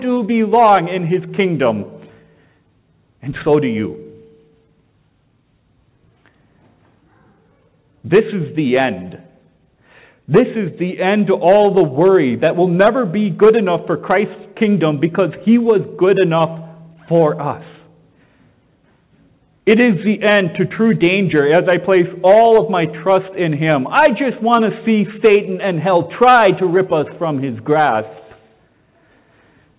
do belong in his kingdom. And so do you. This is the end. This is the end to all the worry that will never be good enough for Christ's kingdom because he was good enough for us. It is the end to true danger as I place all of my trust in him. I just want to see Satan and hell try to rip us from his grasp.